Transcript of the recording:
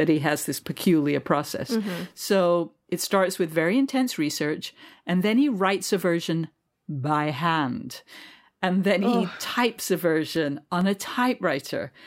that he has this peculiar process. Mm-hmm. So it starts with very intense research, and then he writes a version by hand. And then he types a version on a typewriter,